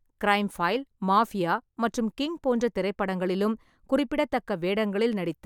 Crime File, Mafia மற்றும் King போன்ற திரைப்படங்களிலும் குறிப்பிடத்தக்க வேடங்களில் நடித்தார்.